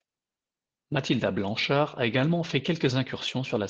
Mathilda Blanchard a également fait quelques incursions sur la